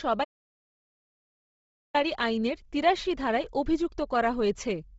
সবাইকে ফৌজদারি আইনের তিরাশি ধারায় অভিযুক্ত করা হয়েছে।